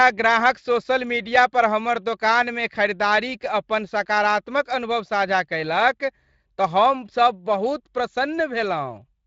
ग्राहक social media पर हमर दोकानमे खरीदारीक अपन सकारात्मक अनुभव साझा कयलक तऽ हमसभ बहुत प्रसन्न भेलहुँ।